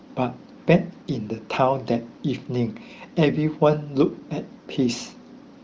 but back in the town that evening everyone looked at peace